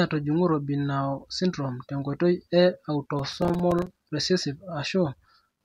atujung Robinow syndrome tenkoitoi e autosomal recessive ashuu